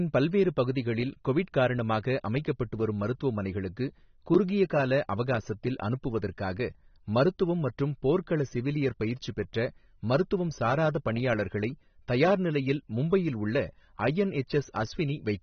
பல்வேறு பகுதிகளில் கொவிட் காரணமாக அமைக்கப்பட்டுவரும் மருத்துவமனைகளுக்கு குறுகிய கால அவகாசத்தில் அனுப்புவதற்காக மருத்துவம் மற்றும் போர்க்கள செவிலியர் பயிற்சி பெற்ற மருத்துவம் சாராத பணியாளர்களை தயார் நிலையில் மும்பையில் உள்ள ஐஎன்எச்எஸ் அஸ்வினி